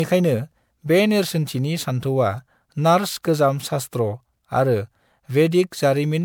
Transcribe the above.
बिनिखायनो बे नेरसोनथि सानथौआ नर्स गोजाम सास्ट्र' आरो भेदिक जारिमिन